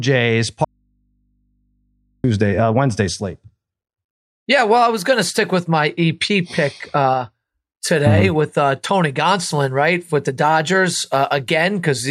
Jays. Parlay Tuesday, uh, Wednesday sleep? Yeah, well, I was going to stick with my EP pick uh, today mm-hmm. with uh, Tony Gonsolin, right, with the Dodgers uh, again because